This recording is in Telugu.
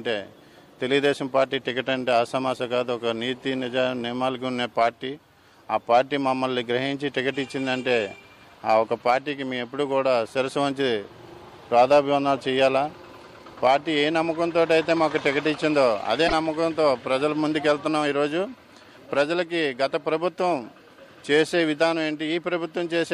తెలుగుదేశం పార్టీ టికెట్ అంటే ఆసమాస కాదు ఒక నీతి నిజ నియమాలకు ఉన్న పార్టీ ఆ పార్టీ మమ్మల్ని గ్రహించి టికెట్ ఇచ్చిందంటే ఆ ఒక పార్టీకి మేము ఎప్పుడు కూడా శిరసు వంచి ప్రాధాభివందనాలు చేయాలా పార్టీ ఏ నమ్మకంతో అయితే మాకు టికెట్ ఇచ్చిందో అదే నమ్మకంతో ప్రజల ముందుకు వెళ్తున్నాం ఈరోజు ప్రజలకి గత ప్రభుత్వం చేసే విధానం ఏంటి ఈ ప్రభుత్వం చేసే